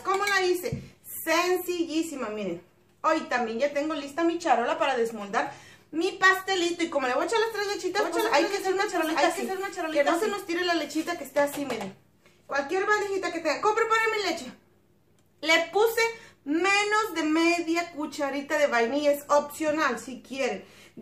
¿Cómo la hice? Sencillísima, miren. Hoy también ya tengo lista mi charola para desmoldar mi pastelito. Y como le voy a echar las tres lechitas, pues hay que hacer una charolita así. Que no se nos tire la lechita que esté así, miren. Cualquier bandejita que tenga. Compre para mi leche. Le puse menos de media cucharita de vainilla. Es opcional, si quieren.